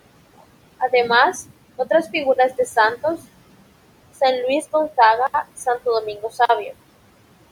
Además, otras figuras de santos: San Luis Gonzaga; Santo Domingo Savio.